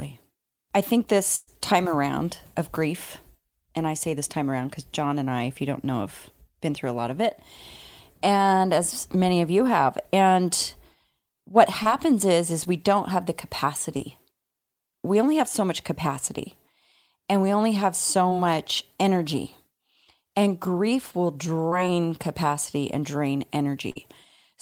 I think this time around of grief, and I say this time around because John and I, if you don't know, have been through a lot of it, and as many of you have. And what happens is, is we don't have the capacity. We only have so much capacity, and we only have so much energy. And grief will drain capacity and drain energy.